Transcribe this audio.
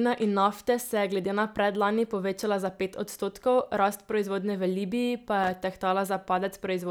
in nafte se je glede na predlani povečala za pet odstotkov, rast proizvodnje v Libiji pa je odtehtala za padec